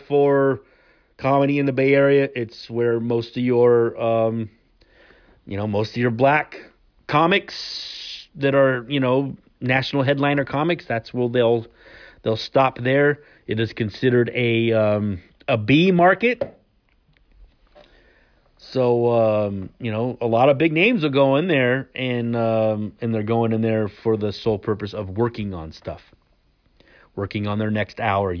for comedy in the Bay Area. It's where most of your, um, you know, most of your black comics that are you know national headliner comics. That's where they'll they'll stop there. It is considered a um, a B market so um, you know, a lot of big names will go in there, and um, and they're going in there for the sole purpose of working on stuff, working on their next hour